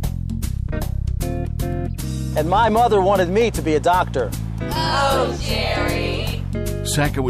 And my mother wanted me to be a doctor. Oh, Jerry. Sakowitz